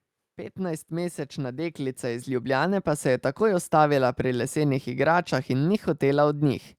Petnajstmesečna deklica iz Ljubljane pa se je takoj ustavila pri lesenih igračah in ni hotela od njih.